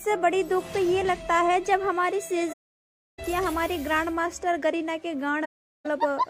बड़ी दुख तो ये लगता है जब हमारी सीजन होती है हमारी ग्रांड मास्टर गरीना के गांड मतलब